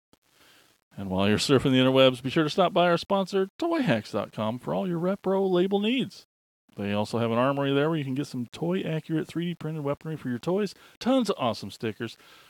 And while you're surfing the interwebs, be sure to stop by our sponsor, ToyHacks.com, for all your repro label needs. They also have an armory there where you can get some toy accurate 3D printed weaponry for your toys, tons of awesome stickers,